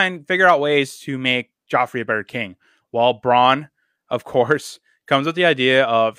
find figure out ways to make Joffrey a better king. While Bronn, of course, comes with the idea of